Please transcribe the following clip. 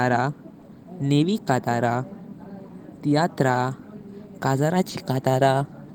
पैली एक लिस्ट करपाची जे तुवें केला, शिकला आनी काम केल्या। ही लिस्ट